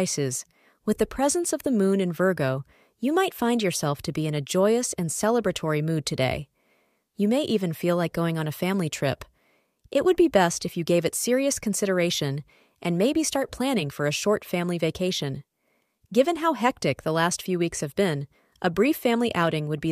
Pisces, with the presence of the moon in Virgo, you might find yourself to be in a joyous and celebratory mood today. You may even feel like going on a family trip. It would be best if you gave it serious consideration and maybe start planning for a short family vacation. Given how hectic the last few weeks have been, a brief family outing would be